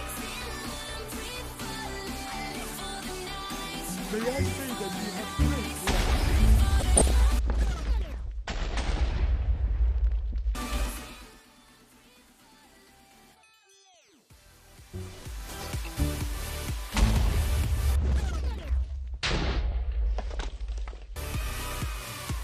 May I say that you have